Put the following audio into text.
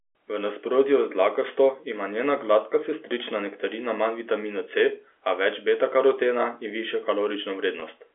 V nasprotju z dlakasto ima njena gladka sestrična nektarina manj vitamina C, a več betakarotena in višjo kalorično vrednost.